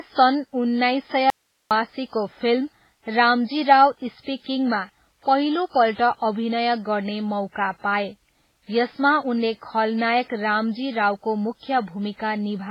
सन् उन्नाइस सय नवासीको फिल्म रामजी राव स्पिकिङमा पहिलोपल्ट अभिनय गर्ने मौका पाए, यसमा उनले खलनायक रामजी रावको मुख्य भूमिका